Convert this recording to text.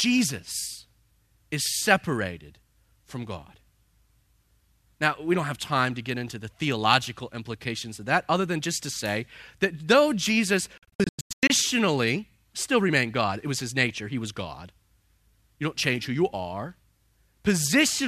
Jesus is separated from God. Now, we don't have time to get into the theological implications of that, other than just to say that though Jesus positionally still remained God, it was his nature, he was God. You don't change who you are, Positionally,